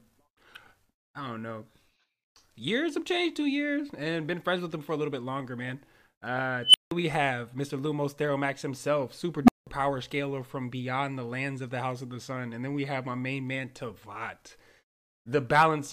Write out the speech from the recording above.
I don't know years. have changed two years, and been friends with them for a little bit longer, man. Uh, we have Mr. Lumos Theromax himself, super power scaler from beyond the lands of the House of the Sun, and then we have my main man Tavat, the balancer